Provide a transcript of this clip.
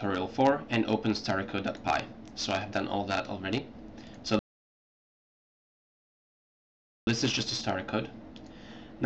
tutorial 4 and open startercode.py. So I have done all that already. So this is just a starter code.